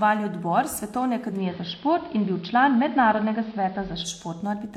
svetovalni odbor Svetovne akademije za šport in bil član Mednarodnega sveta za športno